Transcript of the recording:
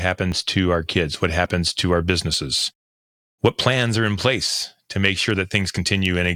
happens to our kids? What happens to our businesses? What plans are in place to make sure that things continue in a